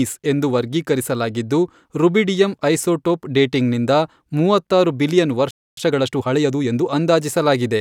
ಎಂದು ವರ್ಗೀಕರಿಸಲಾಗಿದ್ದು, rubidium isotope ಡೇಟಿಂಗ್ನಿಂದ ಮೂವತ್ತಾರು ಬಿಲಿಯನ್ ವರ್ಷಗಳಷ್ಟು ಹಳೆಯದು ಎಂದು ಅಂದಾಜಿಸಲಾಗಿದೆ.